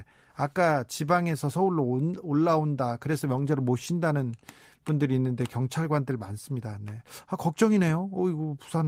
아까 지방에서 서울로 온, 올라온다. 그래서 명절을 못 쉰다는 분들이 있는데 경찰관들 많습니다. 네. 아, 걱정이네요. 어이구, 부산